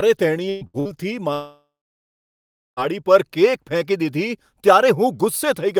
તેણીએ ભૂલથી સાડી પર કેક ફેંકી દીધી ત્યારે હું ગુસ્સે થઈ